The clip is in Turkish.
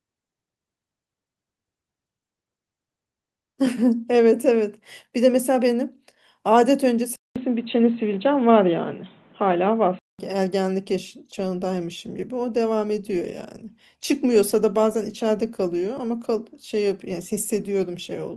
Evet evet. Bir de mesela benim adet öncesi kesin bir çene sivilcem var yani. Hala var. Sanki ergenlik yaş- çağındaymışım gibi. O devam ediyor yani. Çıkmıyorsa da bazen içeride kalıyor ama kal şey yap yani hissediyorum şey